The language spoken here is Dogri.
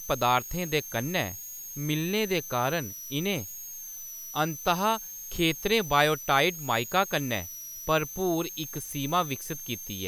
पदार्थें दे कन्नै मिलने दे कारण, इʼनें अंत : खेतरें बायोटाइट माइका कन्नै भरपूर इक सीमा विकसत कीती